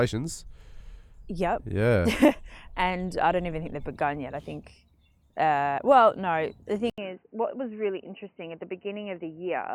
tribulations. Yep. Yeah. and I don't even think they've begun yet. I think. Uh, well, no. The thing is, what was really interesting at the beginning of the year,